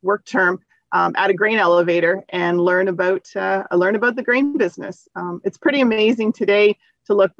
work term um, at a grain elevator and learn about uh, learn about the grain business. Um, it's pretty amazing today to look